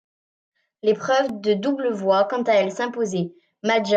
L'épreuve de double voit quant à elle s'imposer Maja